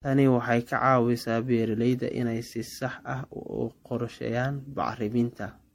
Tani waxay ka caawisaa beeralayda inay si sax ah u qorsheeyaan bacriminta